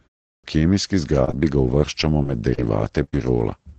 kemijski zgradbi ga uvrščamo med derivate pirola.